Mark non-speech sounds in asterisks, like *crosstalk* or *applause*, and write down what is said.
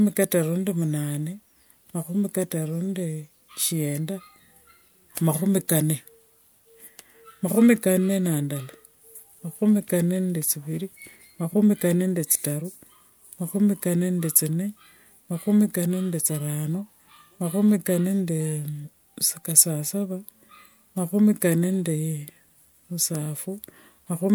kataru nde mnane, mahumi kataru nde shienda, *noise* mahumi kane. Mahumi kane na ndala, mahumi kane nde tsiviri, mahumi kane nde tsitaru, mahumi kane nde tsine, mahumi kane nde tsirano, mahumi kane nde kasasava, mahumi kane nde msafu, mahumi